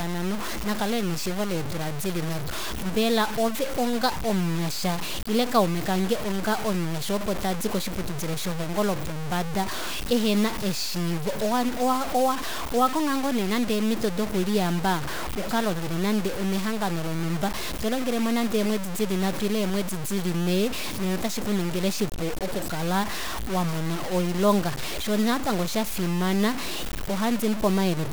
nhano nakale ena eshiivo leedula dili nhatu mbela ove onga omunyasha ile kaume kange onga omunyasha tadi koshiputudilo shelongo lopombada ehena eshiivo owa owa owakonga ngoo neenande eemito doku liyamba ukalongele nande omehangano lonumba tolongelemo nande eemwedi dili nhatu ile eemwedi dili nhee ngeno ota shikuningile oshipu oku kala wamona oilonga shoo natango shafimana ohandimupe omayele